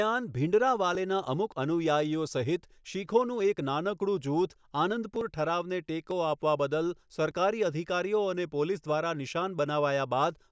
દરમિયાન, ભિંડરાવાલેના અમુક અનુયાયીઓ સહિત, શીખોનું એક નાનકડું જૂથ, આનંદપુર ઠરાવને ટેકો આપવા બદલ સરકારી અધિકારીઓ અને પોલીસ દ્વારા નિશાન બનાવાયા બાદ